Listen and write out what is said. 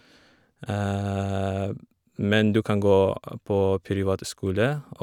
Men du kan gå på privat skole